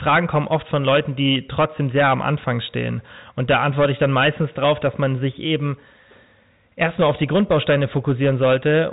Fragen kommen oft von Leuten, die trotzdem sehr am Anfang stehen. Und da antworte ich dann meistens drauf, dass man sich eben erstmal auf die Grundbausteine fokussieren sollte